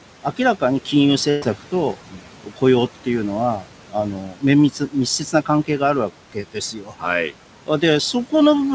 明らかに金融政策と雇用っていうのは、うんうん、あの、綿密、密接な関係があるわけですよ。はい。で、そこの部